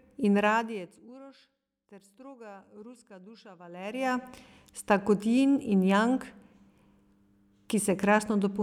in radijec Uroš ter stroga ruska duša Valerija sta kot jin in jang, ki se krasno